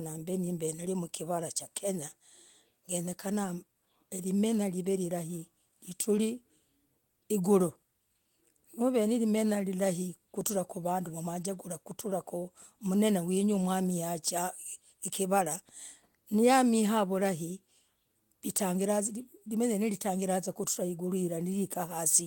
mb mbenlomkivarah cha kenya genyekana limenyah liv vurahi litr iguluu no venelimenyah lilahii kutrah kwa vanduu wamajaglwa mnene winuu mwamii wachaa kivarah niamiah vurahi litagilah limenyah lino litagilah liguluu hirah hiikah hasii